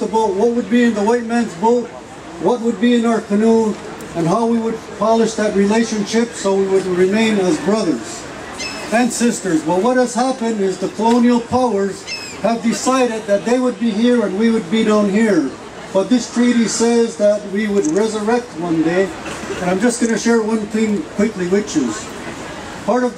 about what would be in the white man's boat, what would be in our canoe, and how we would polish that relationship so we would remain as brothers and sisters. But what has happened is the colonial powers have decided that they would be here and we would be down here. But this treaty says that we would resurrect one day and I'm just going to share one thing quickly with you. Part of